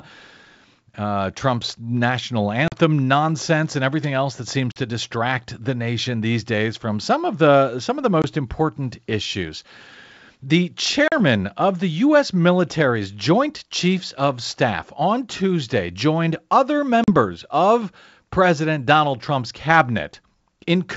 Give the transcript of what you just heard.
uh, Trump's national anthem nonsense, and everything else that seems to distract the nation these days from some of the some of the most important issues. The chairman of the U.S. military's Joint Chiefs of Staff on Tuesday joined other members of President Donald Trump's cabinet in